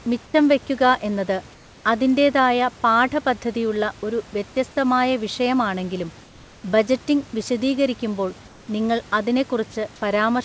മിച്ചം വയ്ക്കുക എന്നത് അതിന്റേതായ പാഠപദ്ധതിയുള്ള ഒരു വ്യത്യസ്തമായ വിഷയമാണെങ്കിലും, ബജറ്റിംഗ് വിശദീകരിക്കുമ്പോൾ നിങ്ങൾ അതിനെക്കുറിച്ച്